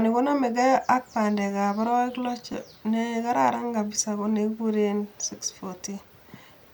konamekei ak bandekab aroek loo, ne kararan kabisa kone kikuren six forteen